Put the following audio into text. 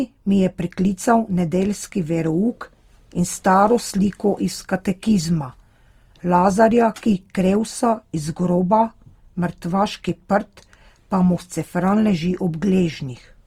mi je priklical nedeljski verouk in staro sliko iz katekizma, Lazarja, ki krevsa iz groba, mrtvaški prt pa mu scefran leži ob gležnjih.